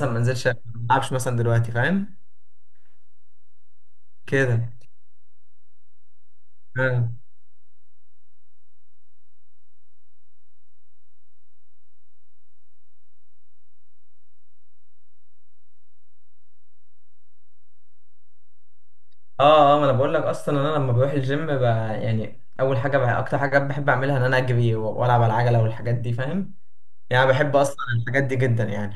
ما انزلش ما بلعبش مثلا دلوقتي فاهم كده اه اه ما انا بقول لك اصلا انا لما بروح الجيم ب... يعني اول حاجه بقى اكتر حاجه بحب اعملها ان انا اجري و- والعب على العجله والحاجات دي فاهم يعني أنا بحب اصلا الحاجات دي جدا يعني